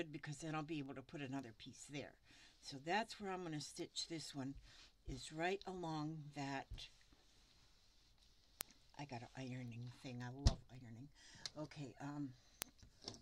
because then I'll be able to put another piece there. So that's where I'm going to stitch this one is right along that. I got an ironing thing. I love ironing. Okay. Um,